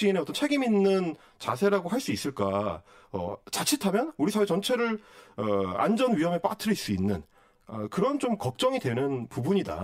어떤 책임 있는 자세라고 할 수 있을까? 어, 자칫하면 우리 사회 전체를 어, 안전 위험에 빠뜨릴 수 있는 어, 그런 좀 걱정이 되는 부분이다.